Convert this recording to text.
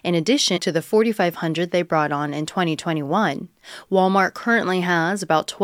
in addition to the 4,500 they brought on in 2021. Walmart currently has about